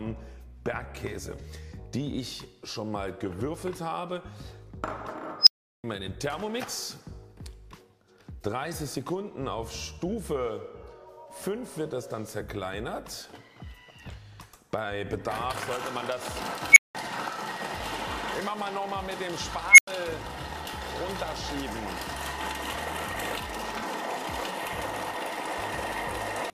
Bergkäse, die ich schon mal gewürfelt habe. wir in den Thermomix. 30 Sekunden auf Stufe 5 wird das dann zerkleinert. Bei Bedarf sollte man das immer mal nochmal mit dem Spatel runterschieben.